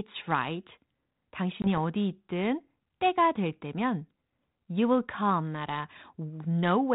it's right, 당신이 어디 있든 때가 될 때면 You will come out of nowhere